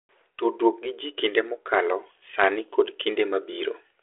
tudruok gi ji gi kinde mokalo, sani, kod kinde mabiro,